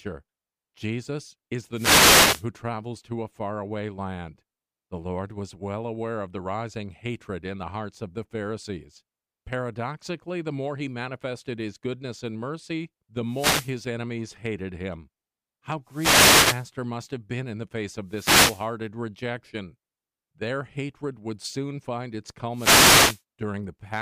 Jesus is the nobleman who travels to a faraway land. The Lord was well aware of the rising hatred in the hearts of the Pharisees. Paradoxically, the more he manifested his goodness and mercy, the more his enemies hated him. How grieved the Master must have been in the face of this wholehearted rejection. Their hatred would soon find its culmination during the